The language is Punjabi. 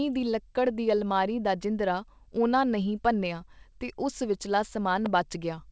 ਦੀ ਲੱਕੜ ਦੀ ਅਲਮਾਰੀ ਦਾ ਜਿੰਦਰਾ ਉਹਨਾਂ ਨਹੀਂ ਭੰਨਿਆ ਤੇ ਉਸ ਵਿਚੱਲਾ ਸਮਾਨ ਬਚ ਗਿਆ .